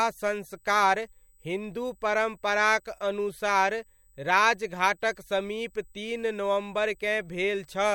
संस्कार हिन्दू परम्पराक अनुसार राज घाटक समीप तीन नवम्बरकेँ भेल छल।